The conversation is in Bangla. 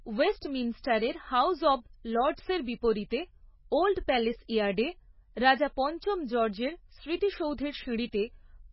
ওয়েস্টমিনস্টারের হাউজ অব লর্ডসের বিপরীতে ওল্ড প্যালেস ইয়ার্ডে রাজা পঞ্চম জর্জের স্মৃতিসৌধের সিঁড়িতে